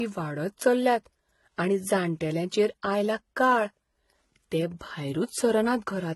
वाडत चल्ल्यात आनी जाण्टेल्यांचेर आयला काळ. ते भायरूच सरनात